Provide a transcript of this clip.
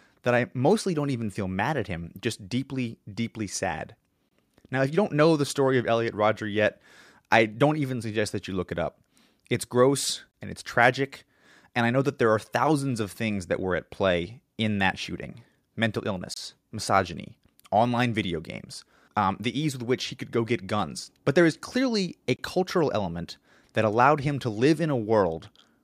that I mostly don't even feel mad at him, just deeply, deeply sad. Now, if you don't know the story of Elliot Rodger yet, I don't even suggest that you look it up. It's gross and it's tragic, and I know that there are thousands of things that were at play in that shooting mental illness, misogyny, online video games, um, the ease with which he could go get guns. But there is clearly a cultural element that allowed him to live in a world